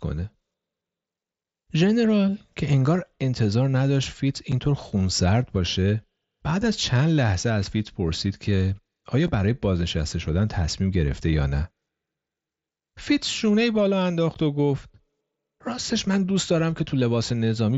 کنه جنرال که انگار انتظار نداشت فیت اینطور خونسرد باشه بعد از چند لحظه از فیت پرسید که آیا برای بازنشسته شدن تصمیم گرفته یا نه فیت شونه بالا انداخت و گفت راستش من دوست دارم که تو لباس نظامی